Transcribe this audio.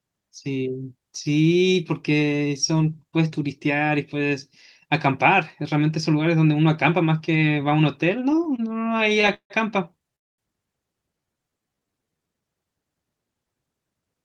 sí, sí, porque son, puedes turistear y puedes acampar. Realmente son lugares donde uno acampa más que va a un hotel, ¿no? Uno ahí acampa.